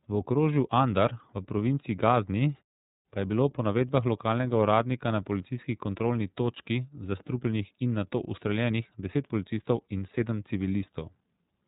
V okrožju Andar v provinci Gazni pa je bilo po navedbah lokalnega uradnika na policijski kontrolni točki zastrupljenih in nato ustreljenih deset policistov in sedem civilistov.